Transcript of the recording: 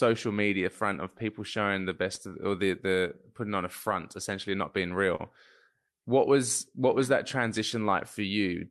social media front of people showing the best of, or the the putting on a front essentially not being real. What was what was that transition like for you